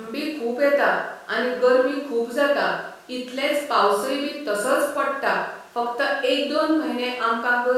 बी खूब येता आनी गरमी खूब जाता इतलेंच पावसय बी तसोच पडटा फकत एक दोन म्हयने आमकां